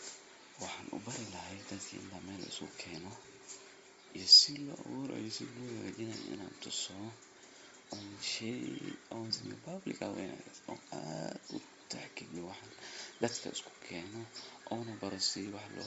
Waxan ubari lahay dadka inta meel iskugukeeno iyo si loo aburaay iyo si loo hagajinay inaan tuso oon shey o sameyo public ah oo aad utixgaliyo dadka iskukeeno oona baro si wax